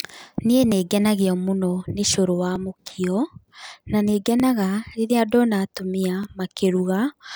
Niĩ nĩ ngenagio mũno nĩ cũrũ wa mũkio, na nĩngenaga rĩrĩa ndona atumia makĩruga